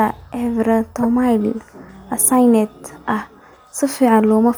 erythromelalgia aasaasiga ah si fiican looma